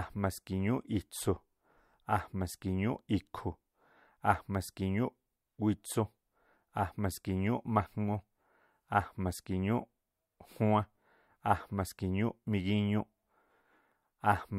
ajma̱ ski̱ñúꞌ i̱tsu̱, ajma̱ ski̱ñúꞌ i̱khu̱, ajma̱ ski̱ñúꞌ witsu, ajma̱ ski̱ñúꞌ maŋu, ajma̱ ski̱ñúꞌ juan, ajma̱ ski̱ñúꞌ migiñuꞌ, ajma̱